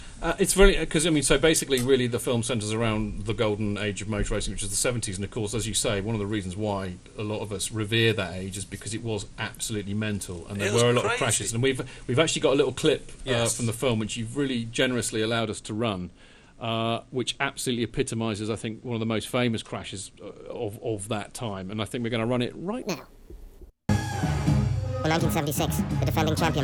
Uh, it's really because uh, I mean, so basically, really, the film centres around the golden age of motor racing, which is the seventies, and of course, as you say, one of the reasons why a lot of us revere that age is because it was absolutely mental, and there were a lot crazy. of crashes. And we've we've actually got a little clip uh, from the film, which you've really generously allowed us to run. Uh, which absolutely epitomises, I think, one of the most famous crashes uh, of, of that time. And I think we're going to run it right now. In 1976, the defending champion